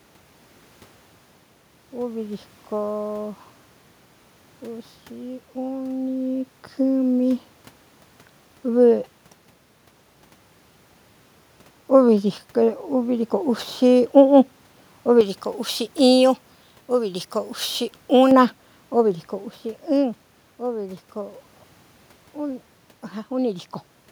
úvdikusiuvi uíunkɨmívdiuvi diko usi uꞌun ú vidiko uꞌsi iñu úvi díko usi uun na ó vidiko usi ɨn va u ni idiko